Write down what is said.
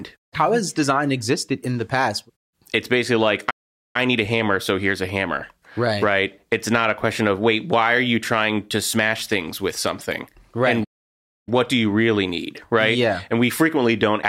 How has design existed in the past? It's basically like, I need a hammer, so here's a hammer. Right. Right. It's not a question of, wait, why are you trying to smash things with something? Right. And what do you really need? Right. Yeah. And we frequently don't